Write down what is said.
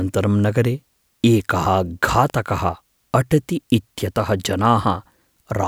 नगरे एकः घातकः अटति इत्यतः जनाः